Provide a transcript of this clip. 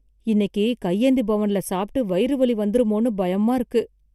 இன்னைக்கு கையேந்தி பவன்ல சாப்பிட்டு வயிறு வலி வந்துருமோன்னு பயமா இருக்கு